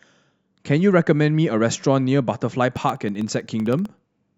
can you recommend me a restaurant near Butterfly Park and Insect Kingdom